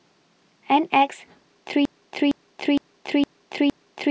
N X three